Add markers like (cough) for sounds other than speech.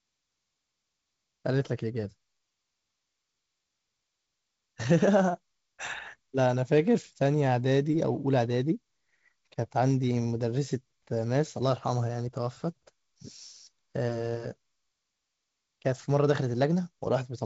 قالت لك الإجابة (laughs) لا أنا فاكر في تانية إعدادي أو أولى إعدادي كانت عندي مدرسة ماس الله يرحمها يعني توفت آه كانت في مرة دخلت اللجنة وراحت